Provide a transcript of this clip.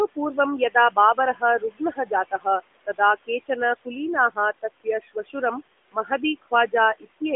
पूर्वं यदा बाबरः रुग्णः जातः, तदा केचन कुलीनाः तस्य श्वशुरं महदी ख्वाजा इत्येनं